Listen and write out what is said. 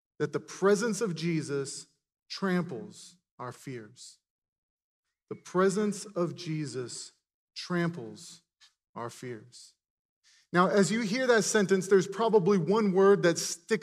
that the presence of Jesus tramples our fears. The presence of Jesus tramples our fears. Now, as you hear that sentence, there's probably one word that sticks